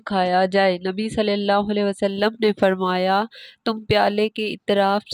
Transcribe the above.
खाया जाए नबी सल्लल्लाहु अलैहि वसल्लम ने फरमाया तुम प्याले के इतराफ़